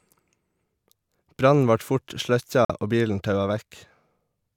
Brannen vart fort sløkkja og bilen taua vekk.